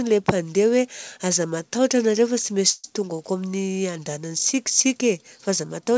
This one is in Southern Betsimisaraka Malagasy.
ilay mpandeha hoe aza matahotra anareo fa tsy maintsy tongako amin'ny andehanantsika isika e, fa aza mataotra